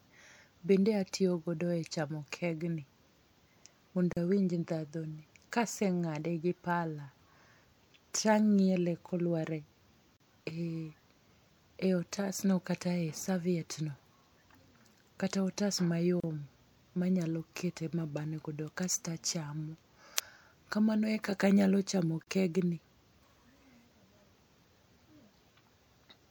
bende atiyo godo e chamo kegni mondo awinj ndhadhu ne. Ka asengáde gi pala to anyiele kolware e otasno kata e serviette no, kata e otas mayom, ma anyalo kete, ma abane godo kasto achamo. Kamano e kaka nayalo chamo kegni.